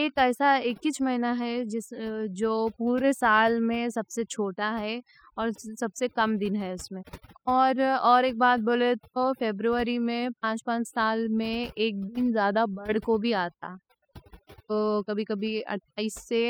ایک مہینا ہے جو پورے سال میں سب سے چھوٹا ہے اور سب سے کم دن ہے اس میں۔ اور ایک بات بولے تو فروری میں سال میں ایک دن زیادہ بڑھ کوں بھی آتا۔ تو کبھی، کبھی سے